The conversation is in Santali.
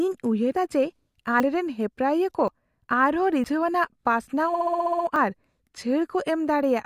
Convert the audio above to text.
ᱩᱭᱦᱟᱹᱨᱮᱫᱟ ᱡᱮ ᱟᱞᱮᱨᱮᱱ ᱦᱮᱯᱨᱟᱣᱤᱭᱟᱹ ᱠᱚ ᱟᱨᱦᱚᱸ ᱨᱤᱡᱷᱟᱹᱣᱟᱱᱟᱜ ᱯᱟᱥᱱᱟᱣ ᱟᱨ ᱪᱷᱟᱹᱲ ᱠᱚ ᱮᱢ ᱫᱟᱲᱮᱭᱟᱜᱼᱟ